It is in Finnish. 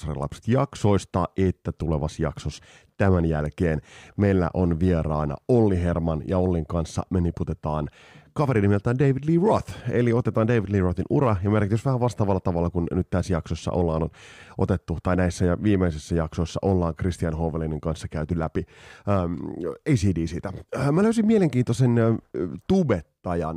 kasarilapset jaksoista, että tulevassa jaksossa tämän jälkeen meillä on vieraana Olli Herman ja Ollin kanssa me niputetaan kaveri nimeltään David Lee Roth. Eli otetaan David Lee Rothin ura ja merkitys vähän vastaavalla tavalla kuin nyt tässä jaksossa ollaan otettu, tai näissä ja viimeisissä jaksoissa ollaan Christian Hovelinin kanssa käyty läpi ähm, ACDCtä. Öö, mä löysin mielenkiintoisen öö, tubet urheilutubettajana.